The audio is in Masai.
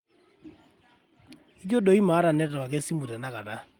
ijio doi maata network e simu tenakata